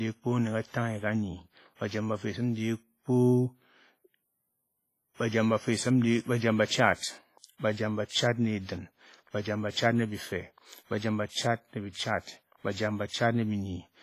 dehkpo ne katanghe ganyi. bajam bachad. bajam bachad ne din. bajam bachad ne bife. bajam bachad ne bichad. bajam bachad ne binyi.